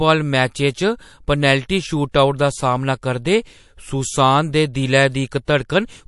मैचै च penalty shootout दा सामना करदे सुसान दे दिलै दी इक धड़कन